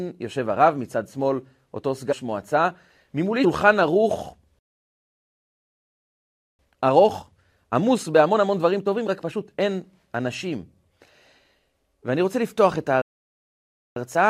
יושב הרב, מצד שמאל אותו סגן ראש מועצה. ממולי שולחן ערוך, ארוך, עמוס בהמון המון דברים טובים, רק פשוט אין אנשים. ואני רוצה לפתוח את ההרצאה,